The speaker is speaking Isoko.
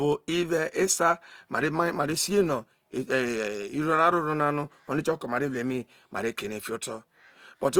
ive esa mave sie no iroraro na no are ro kele ovo ive esa ma re ma ine sie nọ iroraoro na no onu kioko ma re lu eme mare kere ei fio oto but